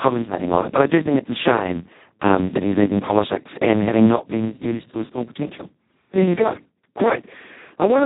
commentating on it. But I do think it's a shame um, that he's leaving politics and having not been used to his full potential. There you go. Great. I want to